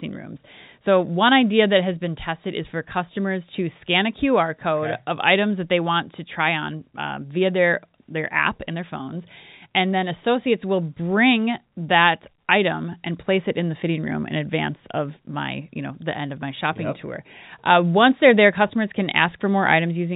rooms. So, one idea that has been tested is for customers to scan a QR code okay. of items that they want to try on uh, via their their app and their phones. And then associates will bring that item and place it in the fitting room in advance of my, you know, the end of my shopping yep. tour. Uh, once they're there, customers can ask for more items using